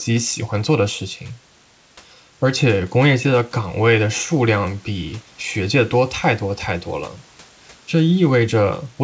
己喜欢做的事情。而且工业界的岗位的数量比学界多太多太多了，这意味着我